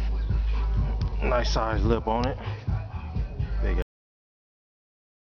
nice size lip on it. Big